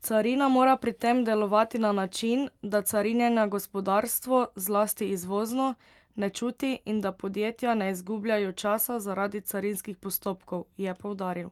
Carina mora pri tem delovati na način, da carinjenja gospodarstvo, zlasti izvozno, ne čuti, in da podjetja ne zgubljajo časa zaradi carinskih postopkov, je poudaril.